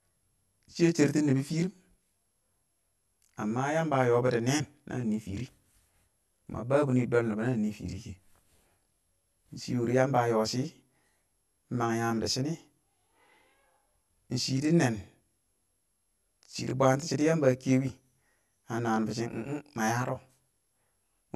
shɪya shɛrtɪn nɪbɪ firim əmmə ɪng yamba a yobo dɪ nɛɛn, naan nɪbɪ firim, kʊmə bəbʊ nɪ dubɔ naan nɪ fɪrɪ kɪ shɪ wʊriɪng yamba a yo shɪ ing mang yaam dɪ shonɪ ɪng shɪ dɪ nen, shɪ dɪ bwaantɔ shɪdo yamba a kɛ wɪ, a naan bɪ shɪ ʊmm ʊmm, nama yədɔ, mʊ